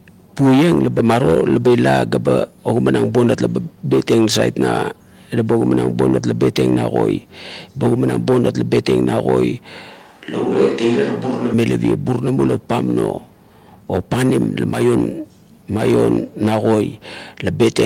puoieng la ba urie maro laba ila ga ogamanang bonat laba buteng nasait na, laba ogamanang bonat la betieng na koi, ba ogamanang bonat la betieng na koi, la urie tuirar burunam me luvie, burunam ula papamno opainim la maio na koi la betieng